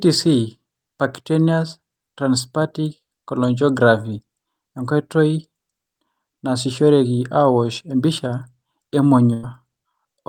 PTC (percutaneous transhepatic cholangiography): enkoitoi nasishoreki aosh empisha emonyua